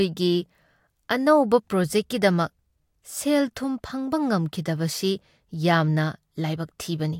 ꯑꯩꯈꯣꯏꯒꯤ ꯑꯅꯧꯕ ꯄ꯭ꯔꯣꯖꯦꯛꯀꯤꯗꯃꯛ ꯁꯦꯜ ꯊꯨꯝ ꯐꯪꯕ ꯉꯝꯈꯤꯗꯕꯁꯤ ꯌꯥꯝꯅ ꯂꯥꯏꯕꯛ ꯊꯤꯕꯅꯤ